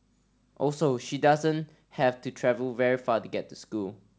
also she doesn't have to travel very far to get to school